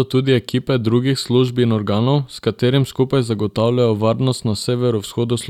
tudi ekipe drugih služb in organov, s katerimi skupaj zagotavljajo varnost na severovzhodu